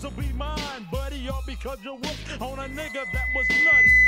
will be mine, buddy. All because you worked on a nigga that was nutty.